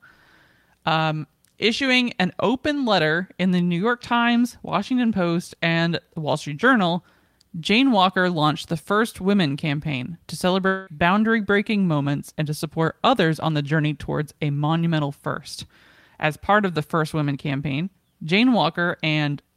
Um, issuing an open letter in the New York Times, Washington Post, and the Wall Street Journal – Jane Walker launched the First Women campaign to celebrate boundary breaking moments and to support others on the journey towards a monumental first. As part of the First Women campaign, Jane Walker and